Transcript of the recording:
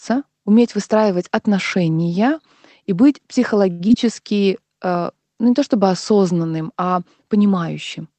уметь выстраивать отношения и быть психологически а, ну, не то чтобы осознанным, а понимающим.